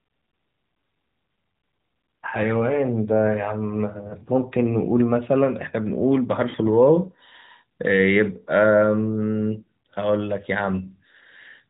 حيوان ده يا عم ممكن نقول مثلا احنا بنقول بحرف الواو آه، يبقى أم، هقول لك يا عم